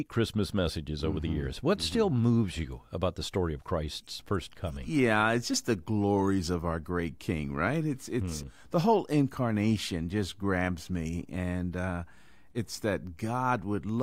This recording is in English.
Christmas messages over mm-hmm. the years. What mm-hmm. still moves you about the story of Christ's first coming? Yeah, it's just the glories of our great King, right? It's it's mm. the whole incarnation just grabs me and uh, it's that God would love